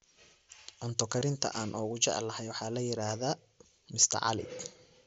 Cunto karinta aan ugu jeclahay waxaa la yiraahdaa Mr. Ali